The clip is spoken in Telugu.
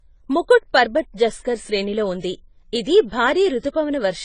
ముకుట్ పర్బత్ జస్కర్ శ్రేణిలో ఉంది, ఇది భారీ రుతుపవన